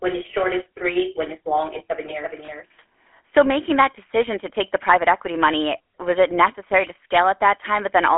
When it's short, it's three. When it's long, it's seven years. So, making that decision to take the private equity money, was it necessary to scale at that time? But then